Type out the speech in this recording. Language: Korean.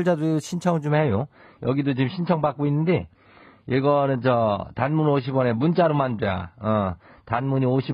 풀자도 신청 좀 해요. 여기도 지금 신청 받고 있는데 이거는 저 단문 50원에 문자로만 줘야. 어, 단문이